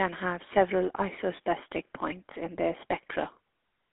can have several isosbestic points in their spectra.